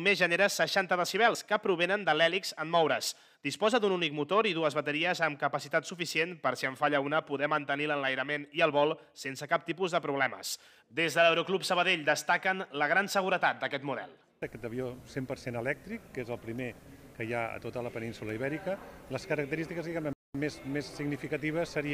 només genera 60 decibels, que provenen de l'hèlix en moure's. Disposa d'un únic motor i dues bateries amb capacitat suficient per, si en falla una, poder mantenir l'enlairament i el vol sense cap tipus de problemes. Des de l'Aeroclub Sabadell destaquen la gran seguretat d'aquest model. Aquest avió 100% elèctric, que és el primer que hi ha a tota la península ibèrica. Les característiques diguem, més, més significatives seria